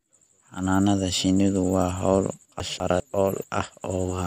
Xannaanada shinnidu waa hawl kharash-ool ah oo waara.